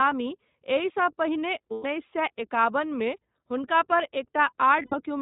बदामी एहिसँ पहिने उन्नैस सए एकाबन मे हुनका पर एकटा आर